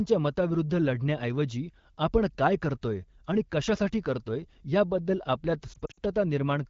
मताविरुद्ध लढण्याऎवजी आपण काय करतोय आणि कशासाठी करतोय याबद्दल आपल्यात स्पष्टता निर्माण